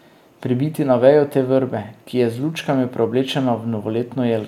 Pribiti na vejo te vrbe, ki je z lučkami preoblečena v novoletno